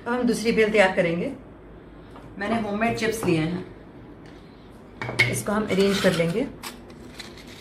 हम दूसरी भेल तैयार करेंगे मैंने होममेड चिप्स लिए हैं इसको हम अरेंज कर लेंगे